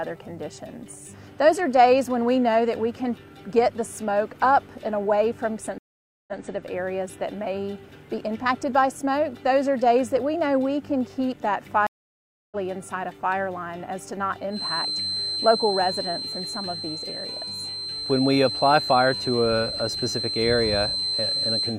weather conditions. Those are days when we know that we can get the smoke up and away from sensitive areas that may be impacted by smoke. Those are days that we know we can keep that fire inside a fire line as to not impact local residents in some of these areas. When we apply fire to a, a specific area in a